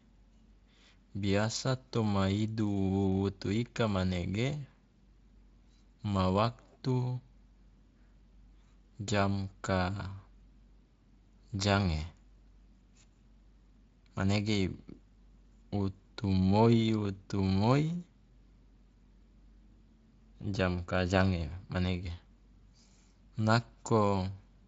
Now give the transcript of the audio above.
biasa to maidu wutu ika manege ma waktu jam ka jange, manege wutu moi wutu moi jam ka jange manege. Nako